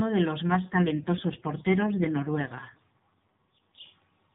del más talentosos porteros de Noruega.